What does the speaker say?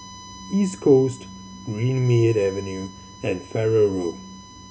East Coast Greenmead Avenue and Farrer Road